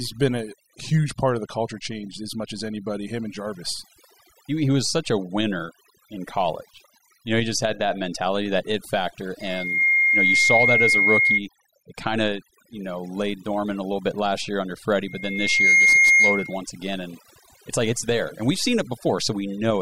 been a huge part of the culture change as much as anybody. Him and Jarvis. He he was such a winner in college. You know, he just had that mentality, that it factor, and you know, you saw that as a rookie. It kind of you know laid dormant a little bit last year under Freddie, but then this year just exploded once again, and it's like it's there, and we've seen it before, so we know